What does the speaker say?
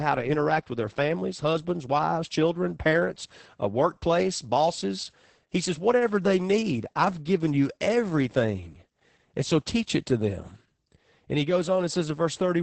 how to interact with their families, husbands, wives, children, parents, a workplace, bosses, he says, whatever they need, I've given you everything. And so teach it to them. And he goes on and says in verse 31